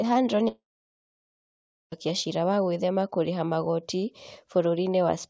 Alejandro gũcokia ciira wa gwĩthema kũrĩha magoti bũrũri-inĩ wa